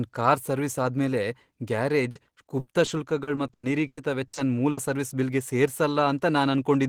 Car service ಅದ್ ಮೇಲೆ garage ಗುಪ್ತ ಶುಲ್ಕಗಳ್ ಮತ್ ಅನಿರೀಕ್ಷಿತ ವೆಚ್ಚನ್ ಮೂಲ ಸರ್ವಿಸ್ ಬಿಲ್ಗೆ ಸೇರ್ಸಲ್ಲ ಅಂತ ನಾನ್ ಅನ್ಕೊಂಡಿದ್ದೇನೆ.